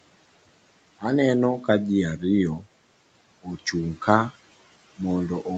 Aneno ka jii ariyo ochung' ka mondo